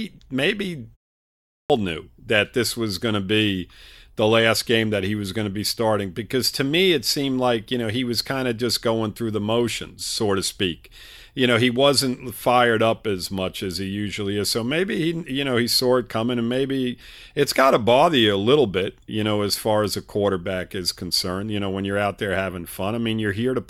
maybe all knew that this was going to be the last game that he was going to be starting because to me it seemed like you know he was kind of just going through the motions so to speak you know he wasn't fired up as much as he usually is so maybe he you know he saw it coming and maybe it's got to bother you a little bit you know as far as a quarterback is concerned you know when you're out there having fun i mean you're here to